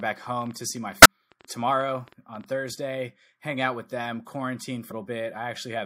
back home to see my tomorrow on Thursday, hang out with them, quarantine for little bit. I actually have